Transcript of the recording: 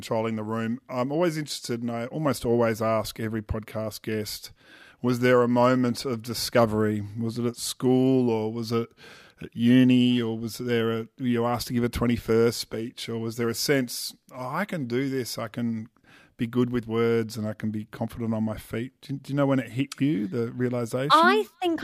controlling the room. I'm always interested, and I almost always ask every podcast guest was there a moment of discovery? Was it at school or was it at uni or was there a you asked to give a 21st speech or was there a sense oh, I can do this, I can be good with words and I can be confident on my feet. Do, do, you know when it hit you, the realization? I think